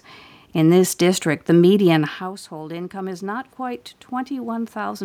In this district, the median household income is not quite $21,000